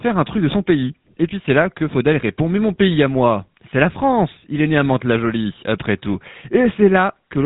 faire un truc de son pays. Et puis c'est là que Faudel répond Mais mon pays à moi, c'est la France. Il est né à Mantes-la-Jolie, après tout. Et c'est là que le